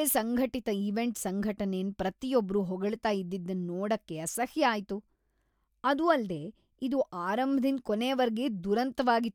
ಸಂಘಟಿತ ಈವೆಂಟ್ ಸಂಘಟನೆನ್ ಪ್ರತಿಯೊಬ್ರೂ ಹೊಗಳ್ತಾ ಇದ್ದಿದನ್ ನೋಡಕ್ಕೆ ಅಸಹ್ಯ ಆಯ್ತು, ಅದು ಅಲ್ದೆ ಇದು ಆರಂಭದಿಂದ್ ಕೊನೆವರ್ಗೆ ದುರಂತವಾಗಿತ್ತು.